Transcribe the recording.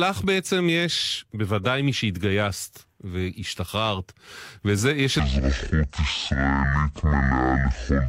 לך בעצם יש, בוודאי מי שהתגייסת והשתחררת, וזה, יש אזרחות ישראלית מלאה לכל